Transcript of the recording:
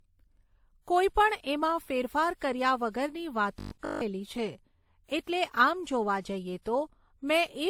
કોઈ પણ એમાં ફેરફાર કર્યા વગરની વાતો કહેલી છે એટલે આમ જોવા જઈએ તો મેં એ